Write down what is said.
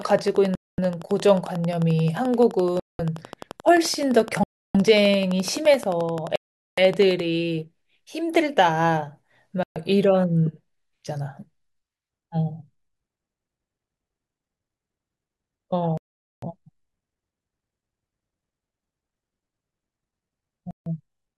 가지고 있는 고정관념이 한국은 훨씬 더 경쟁이 심해서 애들이 힘들다. 막 이런, 있잖아. 어, 어, 어.